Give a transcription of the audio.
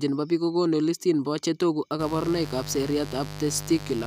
nebo biik kokonu listini bo chetogu ak kaborunoik ab seriat ab testicular